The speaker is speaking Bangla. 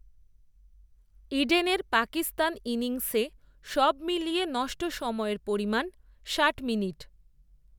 ইডেনের পাকিস্তান ইনিংসে, সবমিলিয়ে নষ্ট সময়ের পরিমাণ, ষাট মিনিট